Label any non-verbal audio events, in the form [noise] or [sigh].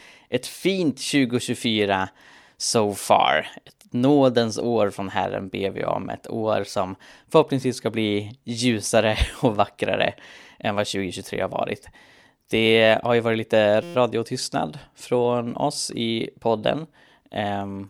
ett fint 2024 so far. Ett nådens år från Herren ber vi om, ett år som förhoppningsvis ska bli ljusare [laughs] och vackrare än vad 2023 har varit. Det har ju varit lite radiotystnad från oss i podden. Ehm,